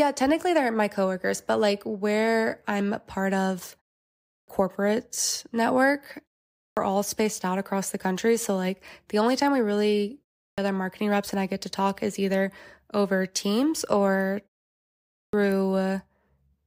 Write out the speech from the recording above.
yeah, technically they're my coworkers, but like where I'm a part of corporate network, we're all spaced out across the country. So like the only time we really, other marketing reps and I get to talk is either over teams or through, uh,